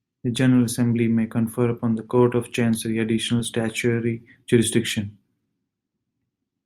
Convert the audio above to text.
The General Assembly may confer upon the Court of Chancery additional statutory jurisdiction.